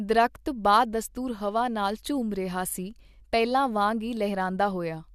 ਦਰਖ਼ਤ ਬਾਦਸਤੂਰ ਹਵਾ ਨਾਲ ਝੂਮ ਰਿਹਾ ਸੀ , ਪਹਿਲਾ ਵਾਂਗ ਈ ਲਹਿਲਹਾਉਂਦਾ ਹੋਇਆ .